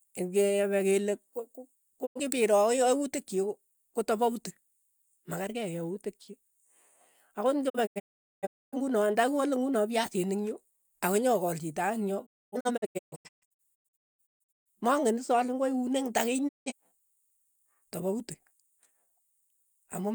ipkepe kele ko- ko- kong'ipiro yautik chii kotopauti. makerkei yautik chi, akot ng'opewe ntekole nguno ndakikole nguno fiasin ing' yu, ako nyokokol chito ake ing yo, komaname kei kora, mang'en is ale ngo eunek nda kiy topauti. amu